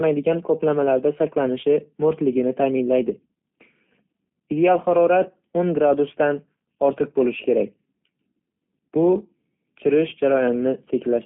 o'tkazmaydigan qoplamalarda saqlanishi mo'rtligini ta'minlaydi. Ideal harorat o'n gradusdan ortiq bo'lishi kerak, bu chirish jarayonini sekinlashtiradi.